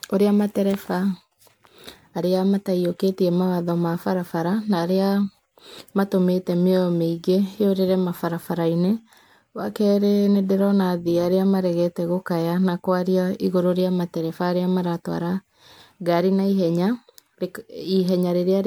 ũrĩa matereba arĩa mataiyũkĩtie mawatho ma barabara, na arĩa matũmĩte mĩoyo mĩingĩ yũrĩre mabaraba-inĩ. Wa keerĩ nĩ ndĩrona athii arĩa maregete gũkaya na kwaria igũrũ rĩa matereba arĩa maratwara ngari na ihenya, ihenya rĩrĩa